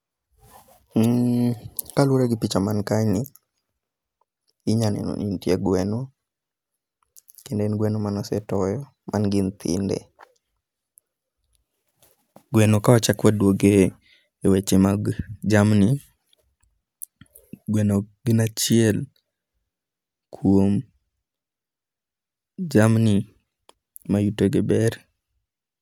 Kaluwore gi picha man ka ni inyaneno ni nitie gweno. Kendo en gweno mane osetoyo man gi nyithinde. Gweno ka wachak waduogo e weche mag jamni. Gweno gin achiel kuom jamni ma yutege ber.